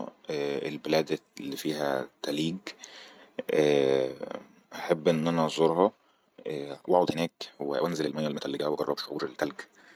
االبلاد اللي فيها تليج ااااييء أحب أن انا ازرها ااييء و أعد هناك و انزل الماية المتلجا واجرب شعور التلج